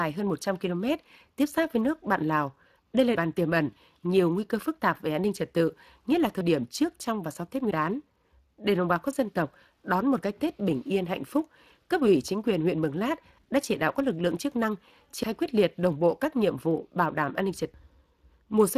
hơn 100 km, tiếp giáp với nước bạn Lào. Đây là bàn tiềm ẩn, nhiều nguy cơ phức tạp về an ninh trật tự, nhất là thời điểm trước, trong và sau Tết Nguyên đán. Để đồng bào các dân tộc đón một cái Tết bình yên hạnh phúc, cấp ủy chính quyền huyện Mường Lát đã chỉ đạo các lực lượng chức năng triển khai quyết liệt đồng bộ các nhiệm vụ bảo đảm an ninh trật Mùa xuân